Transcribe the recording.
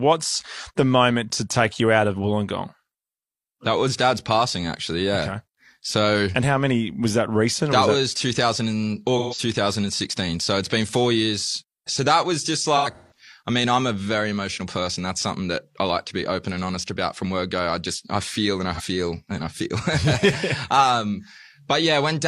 What's the moment to take you out of Wollongong? That was Dad's passing, actually. Yeah. Okay. So. And how many was that recent? That was, that was 2000 in August 2016. So it's been four years. So that was just like. I mean, I'm a very emotional person. That's something that I like to be open and honest about from word go. I just I feel and I feel and I feel. um, but yeah, when